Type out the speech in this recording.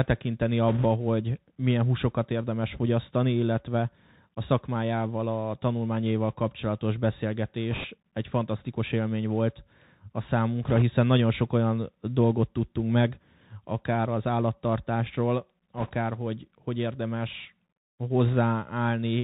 betekinteni abba, hogy milyen húsokat érdemes fogyasztani, illetve a szakmájával, a tanulmányaival kapcsolatos beszélgetés egy fantasztikus élmény volt a számunkra, hiszen nagyon sok olyan dolgot tudtunk meg, akár az állattartásról, akár hogy, hogy érdemes hozzáállni